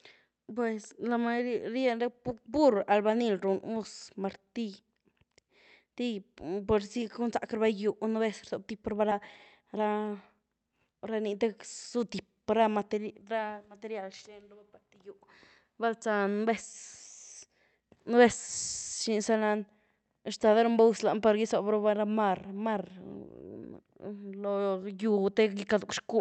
Pues la mayoría ni, pur-pur albañil run us’ martill tib pursi gun zac ra va yú no vez rzob tip raba ra ra, rany te, zú tip ra matery- materil xten raba par th gýw’h, val za nu’ vez, nu’ vez, ¿xiny za lany?, shtada runba gus lany par gyzohb raba ra mar, mar loo gy´w te gycadu xcún